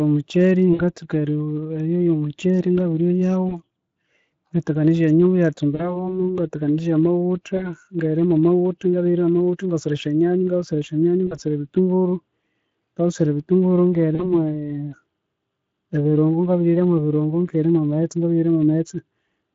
omukyeri ngatsuka eryu eryoya omukyeri ngabiryoyawu, ingathakanizya enyungu, ingathakanizya amawutha, ngabihira mwamawutha, ngabihira mwamawutha ingasara esyanyanya ngabisara esyanyanya ingasara ebithunguru, ngabisara ebithunguru, ingahira mwe ebirungu ngabihira mwebirungu ingahira mwamaghetse ngabihira mwamaghetse